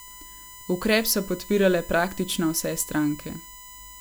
Ukrep so podpirale praktično vse stranke.